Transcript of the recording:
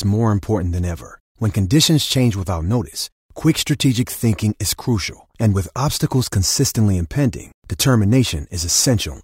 more important than ever. When conditions change without notice, quick strategic thinking is crucial. And with obstacles consistently impending, determination is essential